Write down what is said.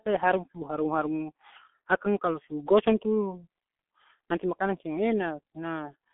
lai, harum mo harum-harum akang kalo su gosong tu nanti makanang seng enak. Nah,